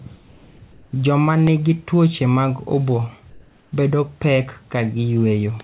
Joma nigi tuoche mag obo bedo pek ka gi yueyo.